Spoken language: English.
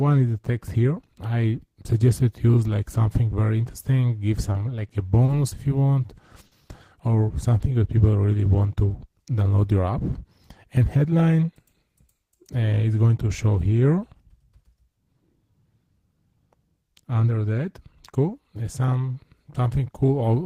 One is the text here. I suggested to use like something very interesting give some like a bonus if you want or something that people really want to download your app and headline uh, is going to show here under that cool uh, some something cool